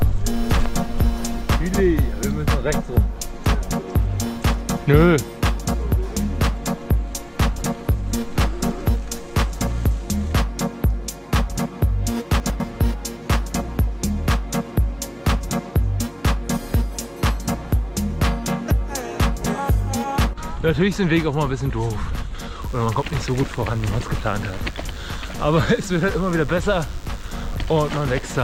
Chili, wir müssen rechts rum. Nö, Natürlich sind Wege auch mal ein bisschen doof oder man kommt nicht so gut voran, wie man es geplant hat. Aber es wird halt immer wieder besser und man wächst